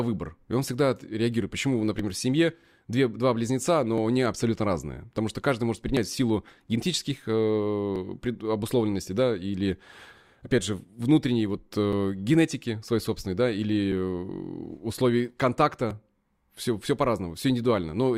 выбор. И он всегда реагирует. Почему, например, в семье две, два близнеца, но они абсолютно разные? Потому что каждый может принять в силу генетических э, обусловленностей, да, или опять же, внутренней вот э, генетики своей собственной, да, или э, условий контакта, все, все по-разному, все индивидуально. Но